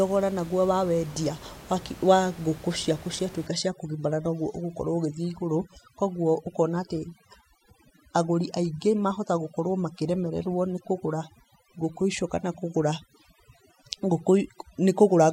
thogora naguo wa wendia wakũ wa ngũkũ ciaku ciatwĩka cia kũgimara noguo ũgũkorwo ũgĩthiĩ igũrũ, koguo, ũkona atĩ, agũri aingĩ mahota gũkorwo makĩremererwo nĩ kũgũra, ngũkũ icio kana kũgũra, ngũkũ, kũgũra